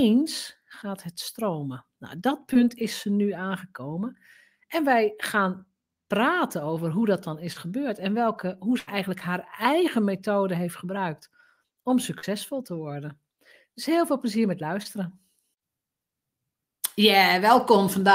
ineens gaat het stromen. Nou, dat punt is ze nu aangekomen. En wij gaan praten over hoe dat dan is gebeurd en welke, hoe ze eigenlijk haar eigen methode heeft gebruikt om succesvol te worden. Dus heel veel plezier met luisteren. Ja, welkom vandaag